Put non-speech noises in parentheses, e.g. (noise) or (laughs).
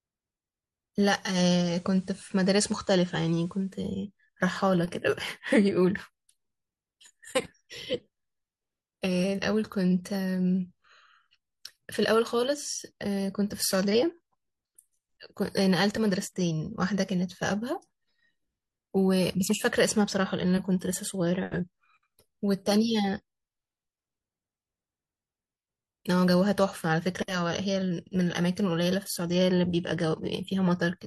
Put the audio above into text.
لا آه كنت في مدارس مختلفة يعني كنت رحالة كده (laughs) بيقولوا آه الأول كنت آم، في الأول خالص آه كنت في السعودية كنت آه، نقلت مدرستين واحدة كانت في أبها و... بس مش فاكرة اسمها بصراحة لأن أنا كنت لسه صغيرة أوي. والتانية اه جوها تحفة على فكرة هو- هي ال- من الأماكن القليلة في السعودية اللي بيبقى جو يعني فيها مطر